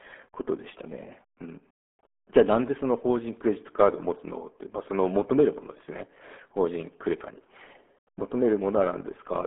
ことでしたね、うん、じゃあなんでその法人クレジットカードを持つのって、まあ、その求めるものですね法人クレカに求めるものは何ですか